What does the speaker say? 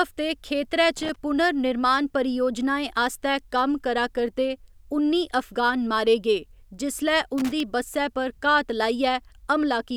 हफ्ते, खेतरै च पुनर्निर्माण परियोजनाएं आस्तै कम्म करा करदे उन्नी अफगान मारे गे, जिसलै उं'दी बस्सै पर घात लाइयै हमला